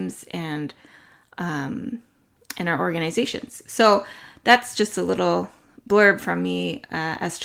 and um, and our organizations. So that's just a little blurb from me uh, as